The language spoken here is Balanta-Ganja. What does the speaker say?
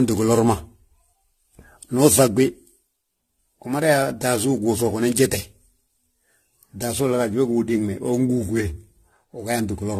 gilor ma. Ndu uŧagwi, umada yaa taasí uguuŧ wo unan jete, taasí wolla gaaj we gú udigme. We ugúwguwe uga yaanti gilor